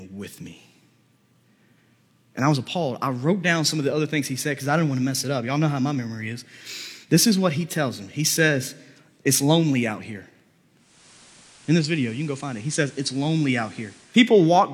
with me. And I was appalled. I wrote down some of the other things he said because I didn't want to mess it up. Y'all know how my memory is. This is what he tells him. He says, it's lonely out here. In this video, you can go find it. He says, It's lonely out here. People walk